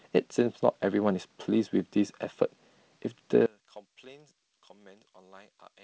IT seems not everyone is pleased with this effort if the complaints comments online are